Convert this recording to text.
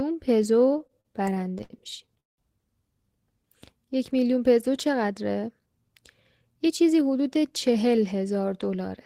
پزو برنده میشید یک میلیون پزو چقدره؟ یه چیزی حدود چهل هزار دلاره.